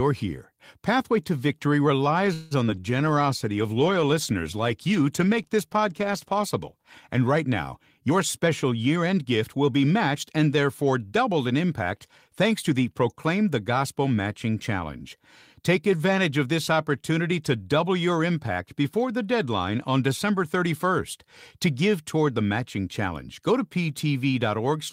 you're here. Pathway to Victory relies on the generosity of loyal listeners like you to make this podcast possible. And right now, your special year end gift will be matched and therefore doubled in impact thanks to the Proclaim the Gospel Matching Challenge. Take advantage of this opportunity to double your impact before the deadline on December 31st. To give toward the matching challenge, go to ptv.org/podcast